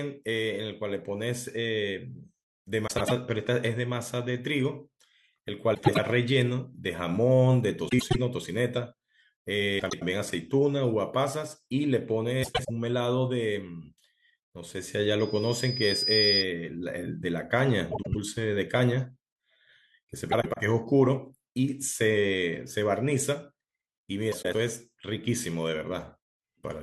eh, en el cual le pones eh, de masa, pero esta es de masa de trigo, el cual está relleno de jamón, de tocino, tocineta, eh, también aceituna, uva pasas, y le pones un melado de, mm, no sé si allá lo conocen, que es eh, la- el de la caña, un dulce de caña que se prepara, que es oscuro, y se, se barniza. Y mira, eso es riquísimo, de verdad,